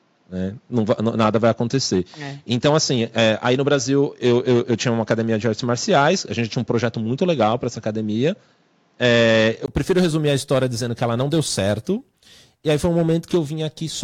né, não, não, nada vai acontecer. É. Então, assim, é, aí no Brasil eu, eu, eu, tinha uma academia de artes marciais, a gente tinha um projeto muito legal para essa academia. É, eu prefiro resumir a história dizendo que ela não deu certo. E aí foi um momento que eu vim aqui